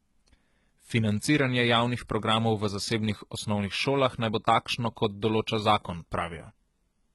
Financiranje javnih programov v zasebnih osnovnih šolah naj bo takšno, kot določa zakon, pravijo.